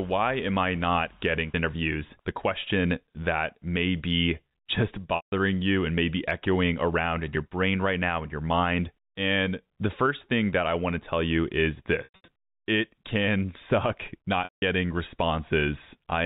why am I not getting interviews? The question that may be just bothering you and maybe echoing around in your brain right now, in your mind. And the first thing that I want to tell you is this it can suck not getting responses. I